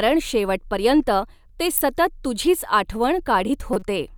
शेवटपर्यंत ते सतत तुझीच आठवण काढीत होते!